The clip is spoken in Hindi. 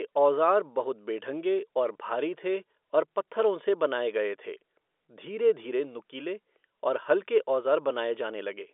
औज़ार बहुत बेढंगे और भारी थे और पत्थरों से बनाए गए थे। धीरे धीरे नुकीले और हल्के औज़ार बनाए जाने लगे।